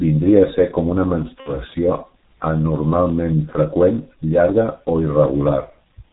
Vindria a ser com una menstruació anormalment freqüent, llarga, o irregular.